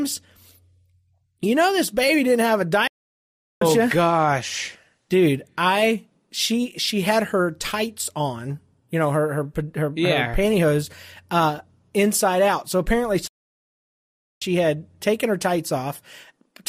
you know this baby didn't have a diaper oh, you? gosh. Dude, I she she had her tights on, you know, her her her, yeah. her pantyhose uh, inside out. So apparently she had taken her tights off,